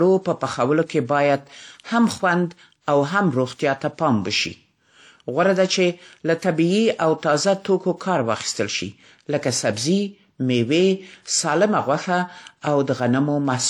په پخولو کې باید هم خوند او هم روغتیا ته پام وشي. غوره ده چې له طبیعي او تازه توکو کار واخیستل شي. لکه سبزي، مېوې، سالمه غوښه او د غنمو